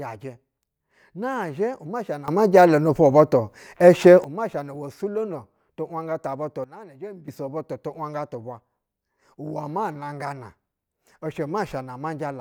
zhajɛ. Nazhɛ u masha na amua jala nofwo butu shɛ umasha na wo sulono tu’wanga ta butu naana zhɛ mbiso butu tu’wanga tubwa, uwɛ maa nangana shɛ masha na ama jala